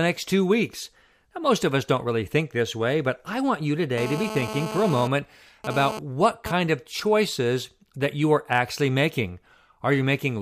next two weeks? Now, most of us don't really think this way, but I want you today to be thinking for a moment about what kind of choices that you are actually making. Are you making